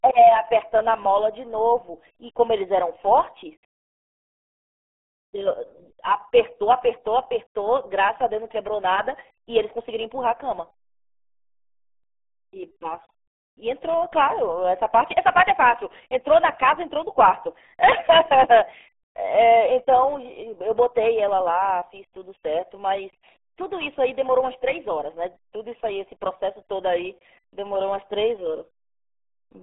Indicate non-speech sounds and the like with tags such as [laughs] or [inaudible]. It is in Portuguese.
é apertando a mola de novo, e como eles eram fortes, deu- apertou, apertou, apertou, graças a Deus não quebrou nada, e eles conseguiram empurrar a cama. E passo. E entrou, claro, essa parte, essa parte é fácil. Entrou na casa, entrou no quarto. [laughs] É, então eu botei ela lá, fiz tudo certo, mas tudo isso aí demorou umas três horas, né? Tudo isso aí, esse processo todo aí, demorou umas três horas,